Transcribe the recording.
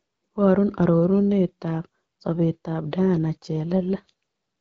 Iborun arorunetap sobetap diana chelele